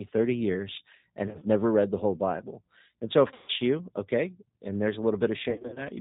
30 years and have never read the whole Bible. And so, if that's you, okay, and there's a little bit of shame in that, you've